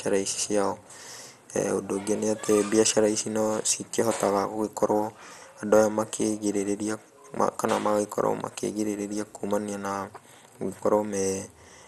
ici ciao, ũndũ ũngĩ nĩ atĩ mbiacara ici no cikĩhotaga gũgĩkorwo andũ aya makĩrigĩrĩria kana magagĩkorwo makĩrigĩrĩria kumania na gũkorwo me,